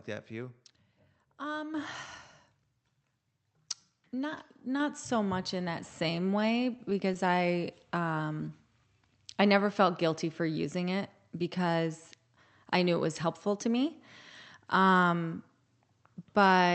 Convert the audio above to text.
that for you? Um, not not so much in that same way because I um, I never felt guilty for using it because I knew it was helpful to me. Um, but